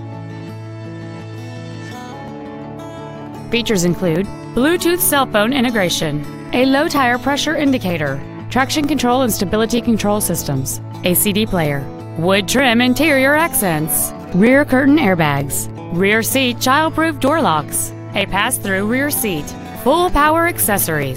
Features include Bluetooth cell phone integration, a low tire pressure indicator, traction control and stability control systems, a CD player, wood trim interior accents, rear curtain airbags, rear seat child-proof door locks, a pass-through rear seat, full power accessories,